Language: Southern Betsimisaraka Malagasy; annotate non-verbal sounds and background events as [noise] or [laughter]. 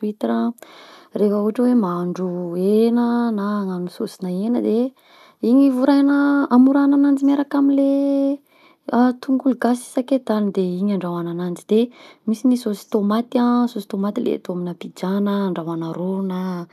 huitra, rehefa ohatra hoe mahandro hena na agnano saosina hena lehe, igny vorahana amorahagna ananjy miaraka am'le leha [hesitation] tongolo gasy sy sakaitany de igny ny andrahoana ananjy, de misy ny saosy tomaty an, saosy tomaty le atao amna pizza na andrahoigna rô na